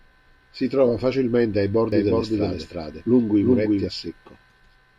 Si trova facilmente ai bordi delle strade, lungo i muretti a secco.